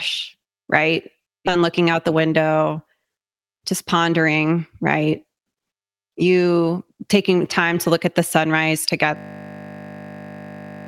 rush, right? son looking out the window, just pondering, right? You taking time to look at the sunrise together.